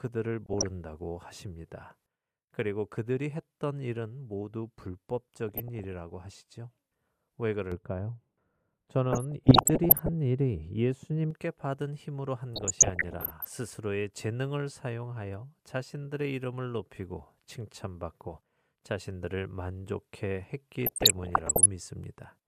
그들을 모른다고 하십니다. 그리고 그들이 했던 일은 모두 불법적인 일이라고 하시죠. 왜 그럴까요? 저는 이들이 한 일이 예수님께 받은 힘으로 한 것이 아니라 스스로의 재능을 사용하여 자신들의 이름을 높이고 칭찬받고 자신들을 만족해 했기 때문이라고 믿습니다.